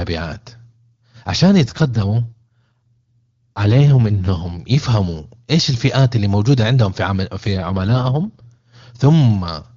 المبيعات عشان يتقدموا عليهم انهم يفهموا ايش الفئات اللي موجوده عندهم في عمل في عملائهم ثم